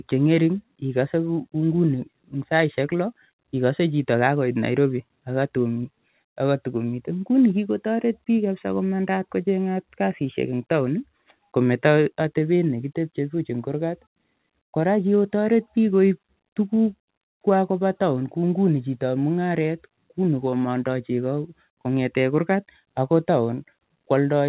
che ng'ering' kou nguni saishek lo ikase kele kakoit chito Nairobi akatukomitei, nguni kikotaret piik komandaak kocheng'at kasishek eng' taon kometa atepet ne kitepche puch eng' kurgat. Kora ko kikotaret piik koip tugukwak kopa taon kou nguni chitoap mung'aret nguni komandai cheko kong'ete kurgat akoi taon koaldai